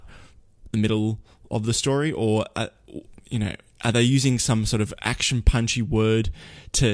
the middle of the story, or at, uh, you know, are they using some sort of action punchy word to